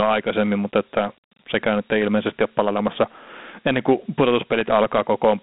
jo aikaisemmin, mutta että sekään nyt ei ilmeisesti ole palailemassa ennen kuin pudotuspelit alkaa kokoonpanoon